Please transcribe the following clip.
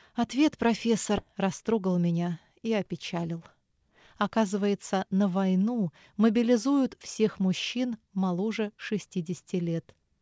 Ответ профессора растрогал меня и опечалил. Оказывается, на войну мобилизуют всех мужчин моложе 60 лет.